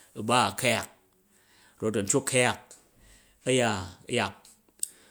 u̱ ba u ku̱yak rof a̱ntyi ku̱yak aya yak